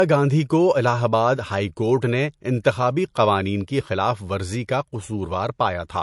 گاندھی کو Allahabad high court نے انتخابی قوانین کی خلاف ورزی کا قصوروار پایا تھا۔